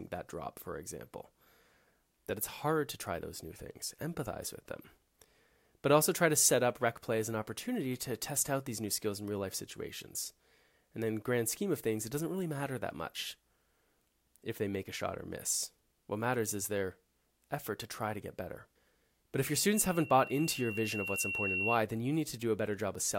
that drop, for example. That it's hard to try those new things. Empathize with them. But also try to set up rec play as an opportunity to test out these new skills in real life situations. And then, grand scheme of things, it doesn't really matter that much if they make a shot or miss. What matters is their effort to try to get better. But if your students haven't bought into your vision of what's important and why, then you need to do a better job of